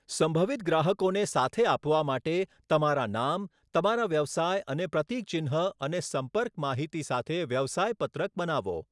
સંભવિત ગ્રાહકોને સાથે આપવા માટે તમારા નામ, તમારા વ્યવસાય અને પ્રતિક ચિન્હ અને સંપર્ક માહિતી સાથે વ્યવસાય પત્રક બનાવો